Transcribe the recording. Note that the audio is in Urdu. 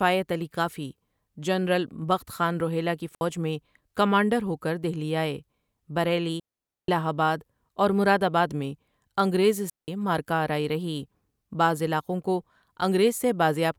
کفایت علی کافیؔ، جنرل بخت خاں روہیلہ کی فوج میں کمانڈر ہو کر دہلی آئے بریلی، الہ آباد اور مرادآباد میں انگریز معرکہ آرائی رہی بعض علاقوں کو انگریز سے بازیاب